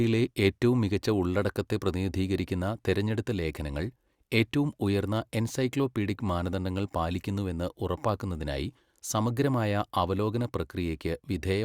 ഏറ്റവും മികച്ച ഉള്ളടക്കത്തെ പ്രതിനിധീകരിക്കുന്ന തിരഞ്ഞെടുത്ത ലേഖനങ്ങൾ ഏറ്റവും ഉയർന്ന എൻസൈക്ലോപീഡിക് മാനദണ്ഡങ്ങൾ പാലിക്കുന്നുവെന്ന് ഉറപ്പാക്കുന്നതിനായി സമഗ്രമായ അവലോകന പ്രക്രിയയ്ക്ക്